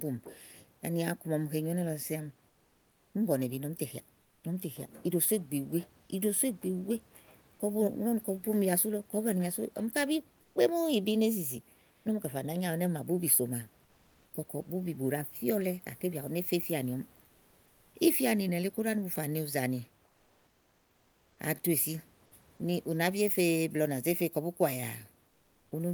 bumì yá ɔku ma ɔmi he nyo ɛnɛ́lɔ síã àámi. níì bɔnɛ́bí ni ɔmi ítè heàni ɔmi ítè heà iɖosò ìgbè wèe, iɖosò ìgbè wèe. kɔ bu nɔni kɔ bu pómi ya sú lóó kɔ bú banìi ya sú lóó, ɔmi ká àá bi kpémú ìí bi íné zizìì. ígbɔ ɔmi kɛ̀ fà nàányi awu àmà búbì so maa ù kɔkɔ, búbí bù ɖa fíɔlɛ gàké bìà bé fe ífeanì ɔmi ì ífeanì ìnɛ̀ lèe kúɖáá ɔmi fà ni ùzànì àtu èsi ni ù nàá bi éfeeblɛ̀ɛ ù nà zé fe kɔ bú koà yàaa úni